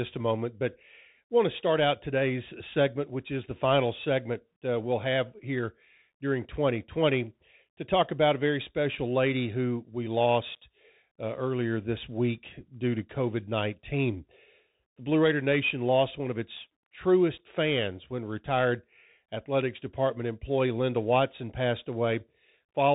just a moment. But I want to start out today's segment, which is the final segment uh, we'll have here during 2020, to talk about a very special lady who we lost uh, earlier this week due to COVID 19. The Blue Raider Nation lost one of its truest fans when retired athletics department employee Linda Watson passed away